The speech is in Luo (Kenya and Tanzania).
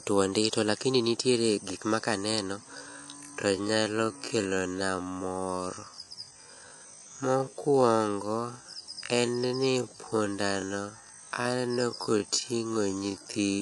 otuo ndi to lakini nitiere gik makaneno to nyalo kelona mor. Mokuongo en ni pundano aneno koting'o nyithi